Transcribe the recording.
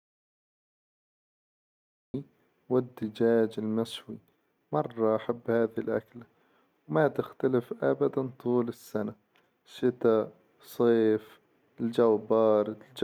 والدجاج المشوي مرة أحب هذي الأكلة، وما تختلف أبدا طول السنة شتاء، صيف، الجو بارد،